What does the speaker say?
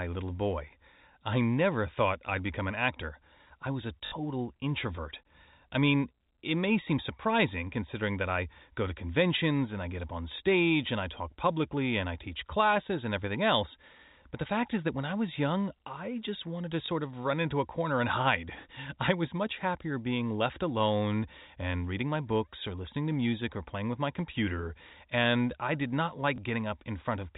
little boy. I never thought I'd become an actor. I was a total introvert. I mean, it may seem surprising considering that I go to conventions and I get up on stage and I talk publicly and I teach classes and everything else. But the fact is that when I was young, I just wanted to sort of run into a corner and hide. I was much happier being left alone and reading my books or listening to music or playing with my computer, and I did not like getting up in front of